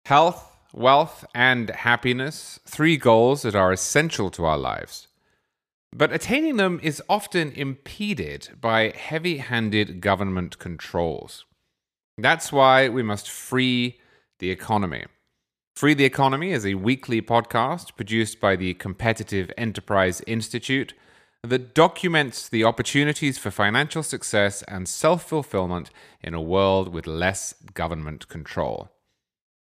Health, wealth, and happiness, three goals that are essential to our lives. But attaining them is often impeded by heavy handed government controls. That's why we must free the economy. Free the Economy is a weekly podcast produced by the Competitive Enterprise Institute that documents the opportunities for financial success and self fulfillment in a world with less government control.